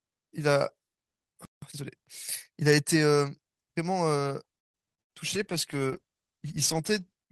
il a, oh, désolé, il a été euh, vraiment euh, touché parce que il il sentait